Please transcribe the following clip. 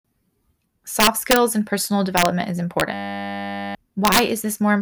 soft skills and personal development is important. Why is this more